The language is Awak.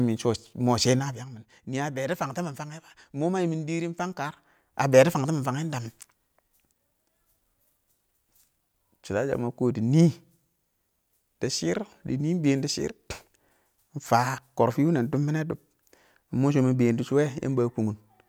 mɪ mʊ shɛ nə bɪyəngmɪn nɪ ə bɛ dɪ fəngtɪmɪn fəng, ɪng mə yɪmɪn dɛrɛ ɪng fəng kər, bɛ dɪ fəng tɪmɪn fəng shɪdo ə shə mɪ kɔɔ nɪ, dɪ shɪrr dɪ nɪn ɪng bɛɛn dɪ shɪrr mɪ fə kɔrfɪ wɪnɛn dʊmminɛ-dʊm ɪng mɔ shə ɪng mɪn bɛɛn dɪ shɔ wɛ mə fəng yəmbə ə kʊngyɪn